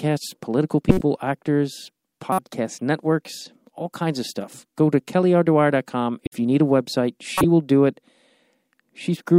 podcasts, political people, actors, podcast networks, all kinds of stuff. Go to kellyrdwyer.com. If you need a website, she will do it. She's